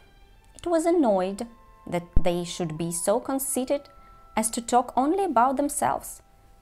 It was annoyed that they should be so conceited as to talk only about themselves